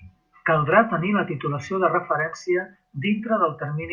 Caldrà tenir la titulació de referència dintre del termini